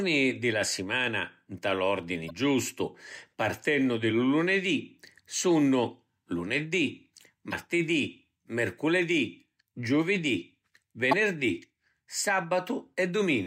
jorni di la simana nta l’ordini giustu partennu di lu luneddì sunnu: luneddì, martidì, merculedì, giuvidì, venerdì, sabatu e duminica.